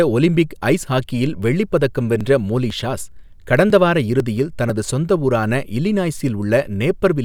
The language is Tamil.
ஒலிம்பிக் ஐஸ் ஹாக்கியில் வெள்ளிப் பதக்கம் வென்ற மோலி ஷாஸ் கடந்த வார இறுதியில் தனது சொந்த ஊரான இல்லினாய்ஸில் உள்ள நேப்பர்வில்லுக்குத்